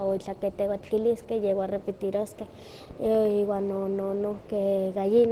o itlah ke tehwan tikiliskeh yehwan repetiroskeh, iwan ke no no nohke gallinas